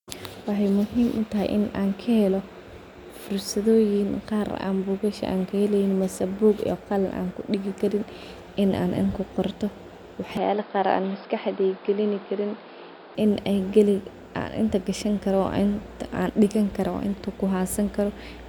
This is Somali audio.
Waxay muhim utahay in an kahelo fursayodin qar an bugasha kahelin mise bug iyo qalin ankudigi karin an inta kudifto , waxyala qar an maskaxdeyda galini karin an inta gashan karo an inta digan karo an kuhasan karo ,